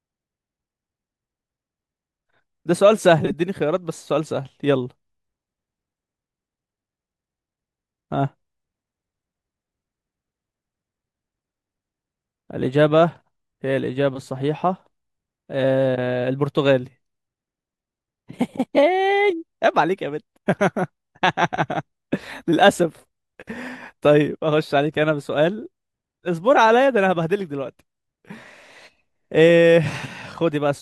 ده سؤال سهل اديني خيارات بس سؤال سهل يلا ها الإجابة هي الإجابة الصحيحة آه البرتغالي عيب عليك يا بنت للأسف طيب أخش عليك أنا بسؤال اصبر عليا ده أنا هبهدلك دلوقتي آه خدي بقى